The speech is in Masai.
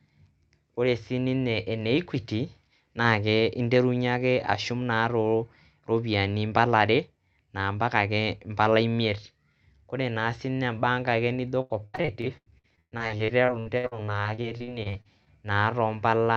Kore sininye ene Equity, naake interunye ake ashum naa too ropiani mbala are mpaka naa mbala imiet. Kore naa sinye bank ake nijo Cooperative, naake interu naake tine naa to mbala